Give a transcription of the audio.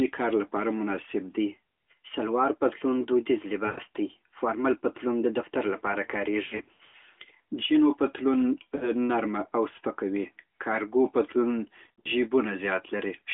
کار لپاره مناسب دی. سلوار پتلون دودیز لباس دی. فارمل پتلون د دفتر لپاره کارېږي. چینو پتلون نرمه او سپکه وي. کارګو پتلون جېبونه زیات لري.